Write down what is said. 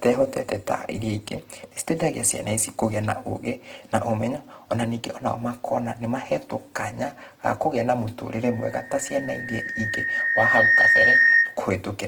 citehotete ta iria ingĩ, nĩciteithagia ciana ici kũgĩa na ũgĩ, na ũmenyo, ona ningĩ onao makona nĩmahetũo kanya, ga kũgĩa na mũtũrĩre mwega ta ciana iria ingĩ wa hau kabere, kũhĩtũkĩra